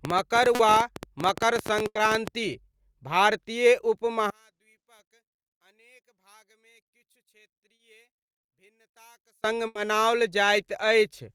मकर वा मकर सङ्क्रांति भारतीय उपमहाद्वीपक अनेक भागमे किछु क्षेत्रीय भिन्नताक सङ्ग मनाओल जाइत अछि।